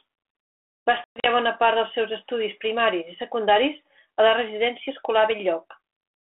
Va estudiar bona part dels seus estudis primaris i secundaris a La Residència Escolar Bell-lloc.